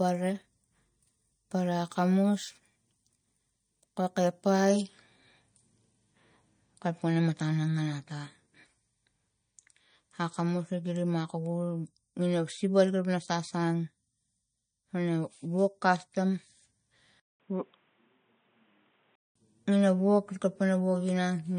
pare. pare akamus kokaepai kalapang mata ina ngan ata akamus giri ma kovul ina siva giri sasang pana wok kastom ina wok pa kalaPNG woge inang